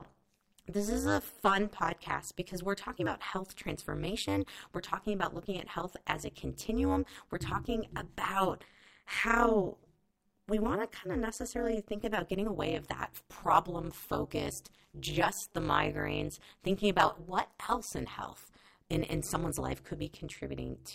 this is a fun podcast because we're talking about health transformation. We're talking about looking at health as a continuum. We're talking about how we want to kind of necessarily think about getting away of that problem focused, just the migraines, thinking about what else in health in, in someone's life could be contributing to